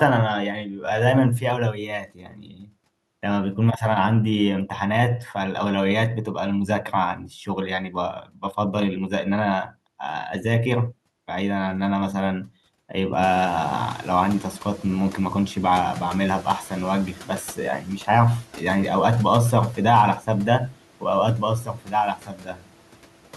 أنا يعني بيبقى دايما في أولويات يعني لما بيكون مثلا عندي امتحانات فالأولويات بتبقى المذاكرة عن الشغل يعني ب- بفضل المذا... إن أنا أذاكر بعيدا عن إن أنا مثلا يبقى لو عندي تاسكات ممكن ما أكونش بع- بعملها بأحسن وجه بس يعني مش عارف يعني أوقات بأثر في ده على حساب ده وأوقات بأثر في ده على حساب ده